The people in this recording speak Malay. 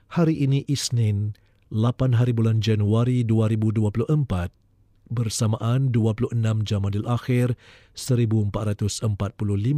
Hari ini Isnin, 8 hari bulan Januari 2024 bersamaan 26 Jamadil Akhir 1445